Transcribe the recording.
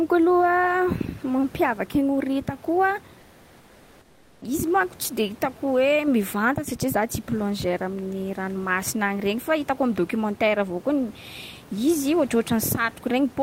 aloha a, mampiavaky ny horita koa, izy manko tsy de hitako hoe mivanta satria za tsy plongeur amin’ny ranomasina any regny, fa hitako am'documentaire avao koa n- izy ohatraohatran’ny satroka regny